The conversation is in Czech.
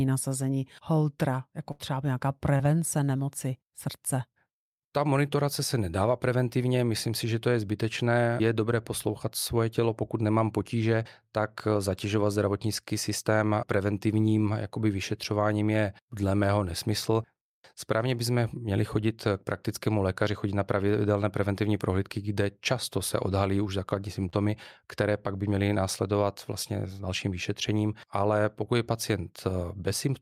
nasazení holtra, jako třeba nějaká prevence nemoci srdce. Ta monitorace se nedává preventivně, myslím si, že to je zbytečné. Je dobré poslouchat svoje tělo, pokud nemám potíže, tak zatěžovat zdravotnický systém preventivním jakoby vyšetřováním je dle mého nesmysl. Správně bychom měli chodit k praktickému lékaři, chodit na pravidelné preventivní prohlídky, kde často se odhalí už základní symptomy, které pak by měly následovat vlastně s dalším vyšetřením. Ale pokud je pacient eh, bez